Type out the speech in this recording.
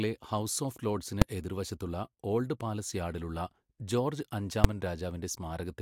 house of ലോർഡ്സിന് എതിർവശത്തുള്ള old palace യാർഡിലുള്ള ജോർജ്ജ് അഞ്ചാമൻ രാജാവിന്റെ സ്മാരകത്തിന്റെ